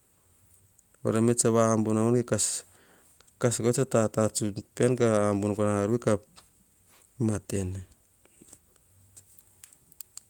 oria me tsava abono avoan kas pa tsa ta tatsun pean. Ka abono ar vui kamatene